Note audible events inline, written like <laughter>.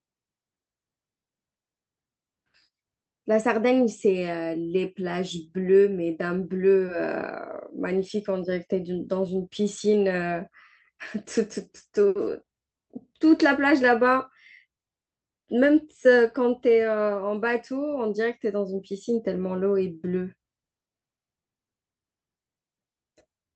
La Sardaigne, c'est euh, les plages bleues, mais d'un bleu euh, magnifique. On dirait que t'es d'une- dans une piscine. euh, <laughs> tout- tout- tout- tout- toute la plage là-bas. Même euh, quand t'es euh, en bateau, on dirait que t'es dans une piscine tellement l'eau est bleue.